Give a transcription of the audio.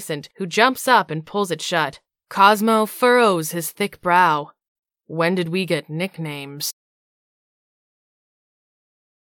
who jumps up and pulls it shut. Cosmo furrows his thick brow. When did we get nicknames?